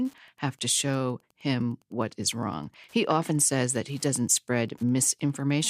have to show him what is wrong. He often says that he doesn't spread misinformation,